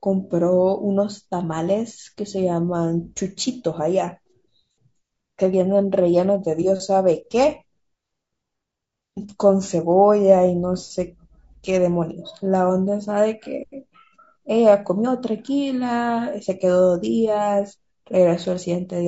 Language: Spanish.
compró unos tamales que se llaman chuchitos allá, que vienen rellenos de Dios sabe qué, con cebolla y no sé qué demonios. La onda es sabe que Ella comió tranquila, se quedó dos días, regresó el siguiente día